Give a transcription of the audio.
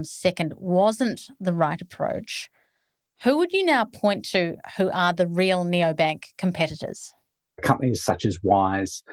second wasn't the right approach, who would you now point to who are the real neobank competitors? companies such as Wise,